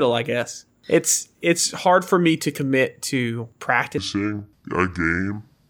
I guess. It's it's hard for me to commit to practicing a game.